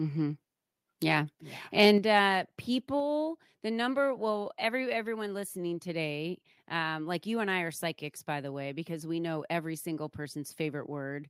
Mm-hmm. Yeah. And uh people, the number well, every everyone listening today, um, like you and I are psychics, by the way, because we know every single person's favorite word,